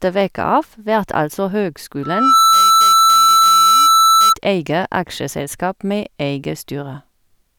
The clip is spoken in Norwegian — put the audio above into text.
veke av vert altså høgskulen ei sjølvstendig eining, eit eige aksjeselskap med eige styre.